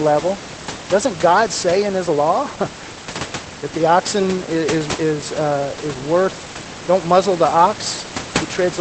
level. Doesn't God say in his law that the oxen is, is, uh, is worth, don't muzzle the ox who treads